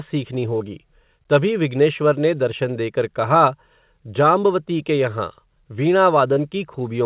सीखनी होगी, तभी विघ्नेश्वर ने दर्शन देकर कहा, जांब वती के यहाँ, वीणा वादन की खूबियों